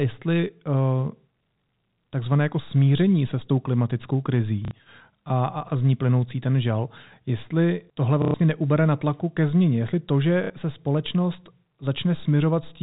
jestli uh, takzvané jako smíření se s tou klimatickou krizí a, a, a z ní plynoucí ten žal, jestli tohle vlastně neubere na tlaku ke změně, jestli to, že se společnost začne směřovat s